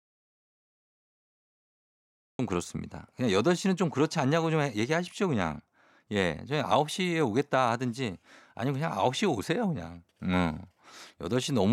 좀 그렇습니다. 그냥 8시는 좀 그렇지 않냐고 좀 얘기하십시오, 그냥. 예. 저희 9시에 오겠다 하든지 아니면 그냥 9시에 오세요, 그냥. 음. 어. 8시